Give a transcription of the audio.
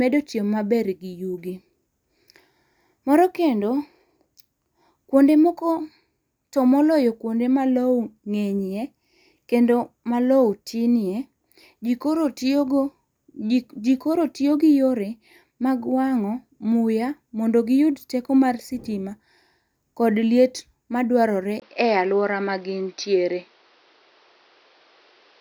medo tiyo maber gi yugi. Moro kendo, kwonde moko to moloyo kwonde maloyo ng'enyye kendo malowo tin ye, ji koro tiyo gi yore mag wang'o muya mondo giyud teko mar stima kod liet madwarore e alwora magintiere.